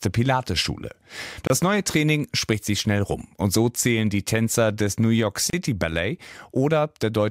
Pilates-Schule. Das neue Training spricht sich schnell rum und so zählen die Tänzer des New York City Ballet oder der deutsche